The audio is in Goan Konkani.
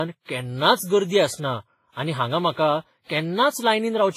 केन्नाच गर्दी आसना आनी हांगां म्हाका केन्नाच लायनींत रावचें